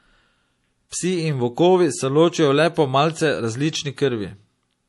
Psi in volkovi se ločijo le po malce različni krvi.